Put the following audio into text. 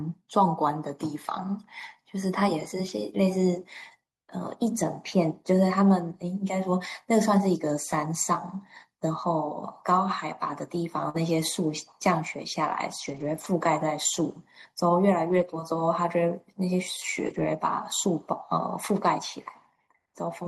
壮观的地方，就是它也是些类似，呃，一整片，就是他们，诶，应该说那个算是一个山上，然后高海拔的地方，那些树降雪下来，雪就会覆盖在树，之后越来越多之后，它就会那些雪就会把树包呃覆盖起来，走风